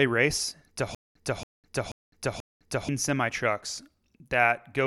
a race, to hold semi trucks that go